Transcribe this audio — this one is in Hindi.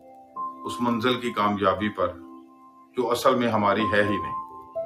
उस मंजिल की कामयाबी पर जो असल में हमारी है ही नहीं